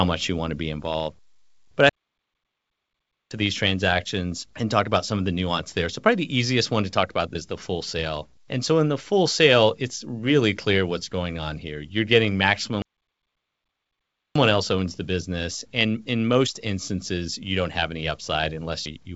much you want to be involved. But I to these transactions and talk about some of the nuance there. So, probably the easiest one to talk about is the full sale. And so, in the full sale, it's really clear what's going on here. You're getting maximum someone else owns the business. And in most instances, you don't have any upside unless you,